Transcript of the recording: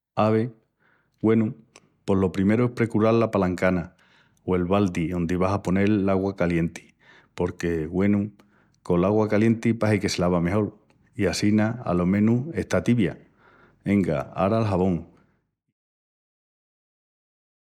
Ave, güenu, pos lo primeru es precural la palancana o el baldi ondi vas a ponel l'augua calienti, porque, güenu, col'augua calienti pahi que se lava mejol, i assina alo menus está tibia. Enga, ara'l xabón i ya pos entramus la prenda